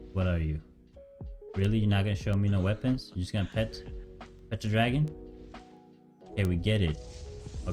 What are you? Really? You're not gonna show me no weapons? You're just gonna pet pet the dragon? Okay, we get it.